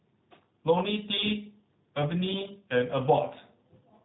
Ionil T Avene and Abbott